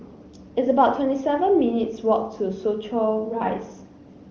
it's about twenty seven minutes' walk to Soo Chow Rise